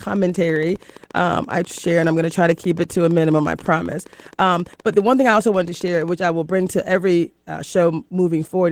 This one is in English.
commentary um, I share, and I'm going to try to keep it to a minimum, I promise. Um, but the one thing I also wanted to share, which I will bring to every uh, show moving forward,